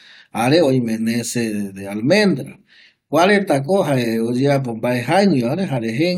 jare oime nese de almendra kua retako oyeapo mbae jaƚguevare jare